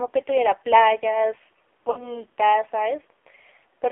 que tuviera playas bonitas, ¿sabes?